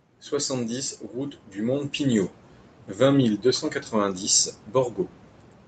soixante-dix route du Monte Pigno, vingt mille deux cent quatre-vingt-dix Borgo